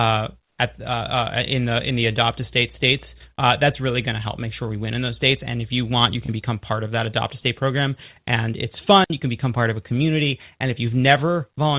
uh, at uh, uh, in the in the adopt a state states. Uh, that's really going to help make sure we win in those states. And if you want, you can become part of that adopt a state program, and it's fun. You can become part of a community. And if you've never